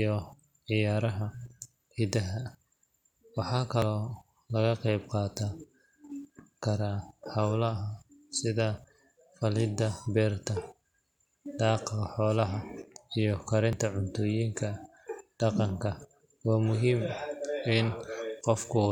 iyo ciyaaraha hidaha. Waxaa kaloo laga qayb qaadan karaa hawlaha sida falidda beerta, daaqa xoolaha, iyo karinta cuntooyinka dhaqanka. Waxaa muhiim ah in qofku